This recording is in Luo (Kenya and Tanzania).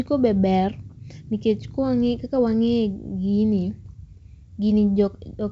jiko be ber nikech kaka wang'e gini. Gin ok